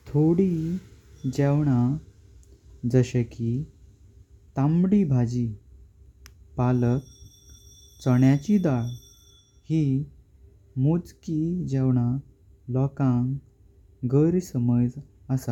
थोडी जेवण जासी की ताबडी भाजी, पालक, चण्याची। डाल ही मजकी जेवण लोणकां गरसामज असा।